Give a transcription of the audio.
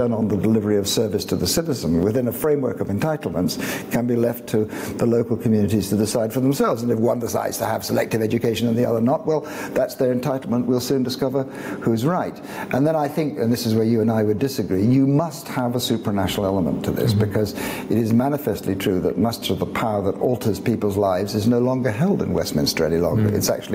on the delivery of service to the citizen within a framework of entitlements can be left to the local communities to decide for themselves. And if one decides to have selective education and the other not, well, that's their entitlement. We'll soon discover who's right. And then I think, and this is where you and I would disagree, you must have a supranational element to this mm -hmm. because it is manifestly true that much of the power that alters people's lives is no longer held in Westminster any longer. Mm. It's actually